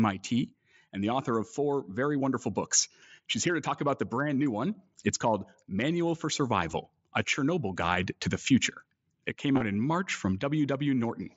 MIT and the author of four very wonderful books. She's here to talk about the brand new one. It's called Manual for Survival A Chernobyl Guide to the Future. It came out in March from W.W. Norton.